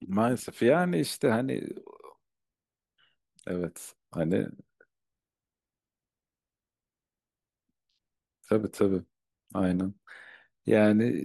maalesef yani işte hani evet hani tabii tabii aynen. Yani